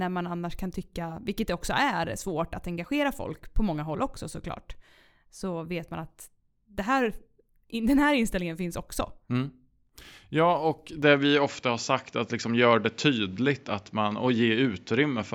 när man annars kan tycka, vilket det också är, svårt att engagera folk på många håll också såklart. Så vet man att det här, den här inställningen finns också. Mm. Ja, och det vi ofta har sagt att liksom gör det tydligt att man, och ge utrymme för